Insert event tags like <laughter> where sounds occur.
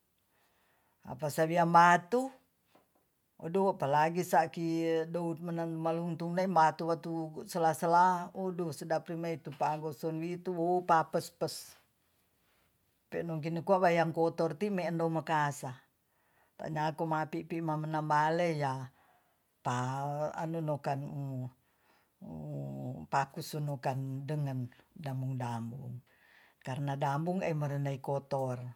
apasaian amatu odo apalagi sa'ki doud meneng maluntung neimatu watu sela-sela udu sedap rimeitu <noise> paagosonwitu <noise> upapespes penong ginikwa waiang kotor ti meendom makasa tanyako mapipi mamenambale ya pa anu <unintelligible> pakusunukan <noise> dengen damu-damu karna dambung emerenai kotor